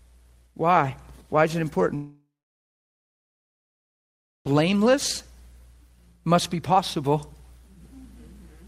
Why? Why is it important? blameless must be possible.